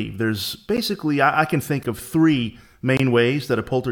leave? There's basically, I, I can think of three main ways that a poltergeist